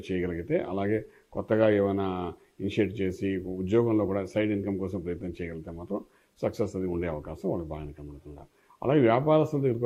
చేయగలిగితే అలాగే కొత్తగా ఏమైనా ఇనిషియేట్ చేసి ఉద్యోగంలో కూడా సైడ్ ఇన్కమ్ కోసం ప్రయత్నం చేయగలిగితే మాత్రం సక్సెస్ అది ఉండే అవకాశం వాళ్ళకి బాగానే కనబడుతుంది అలాగే వ్యాపారస్తుల దగ్గరికి